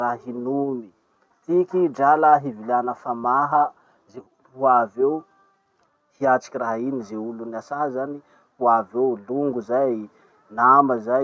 raha hinomy, tiky drala hiviliana famaha ze ho avy eo hiatriky raha iny, ze olo nasà zany ho avy eo, longo zay, nama zay,